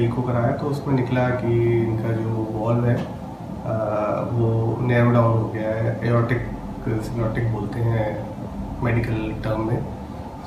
eco कराया तो उसमें निकला कि इनका जो वॉल्व है वो नैरो डाउन हो गया है एयोटिक सिनोटिक बोलते हैं मेडिकल टर्म में